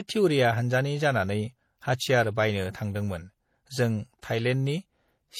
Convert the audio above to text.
थिउरिया हानजानि जानानै हथियार बायनो थांदोंमोन जों थाइलेण्डनि